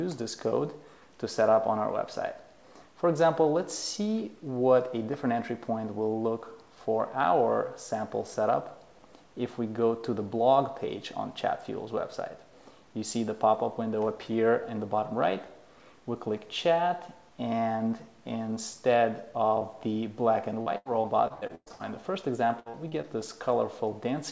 use this code to set up on our website. For example, let's see what a different entry point will look for our sample setup if we go to the blog page on ChatFuel's website. You see the pop-up window appear in the bottom right. We click chat and instead of the black and white robot that we saw in the first example, we get this colorful dancing